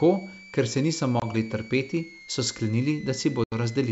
ker se niso mogli trpeti, so sklenili, da si bodo razdelili.